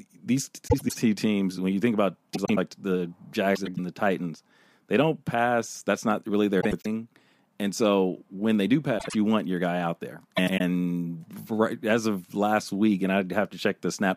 these these two teams. When you think about teams like the Jags and the Titans, they don't pass. That's not really their thing. And so when they do pass, you want your guy out there. And as of last week, and I'd have to check the snap